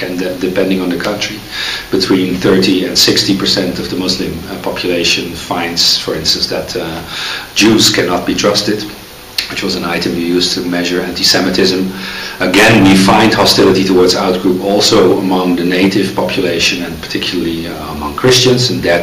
depending on the country, between 30 and 60 percent of the Muslim uh, population finds, for instance, that uh, Jews cannot be trusted, which was an item we used to measure anti-Semitism. Again, we find hostility towards outgroup also among the native population and particularly uh, among Christians, and there